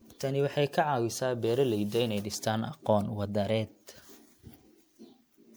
Tani waxay ka caawisaa beeralayda inay dhistaan ??aqoon wadareed.